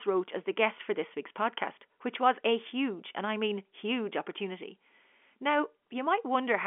Roche as the guest for this week's podcast, which was a huge, and I mean huge, opportunity. Now, you might wonder